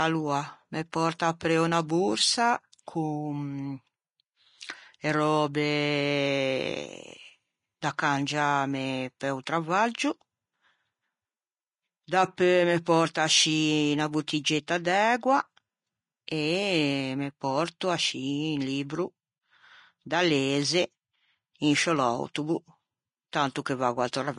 Aloa me pòrto apreuo unna borsa con e röbe da cangiâme pe-o travaggio, dapeu me pòrto ascì unna bottigetta d'ægua e me pòrto ascì un libbro da leze in sce l'autobo tanto che vaggo à